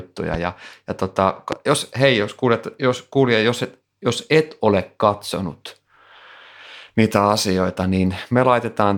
juttuja. Ja, ja tota, jos, hei, jos, kuulet, jos kuulija, jos et, jos et ole katsonut niitä asioita, niin me laitetaan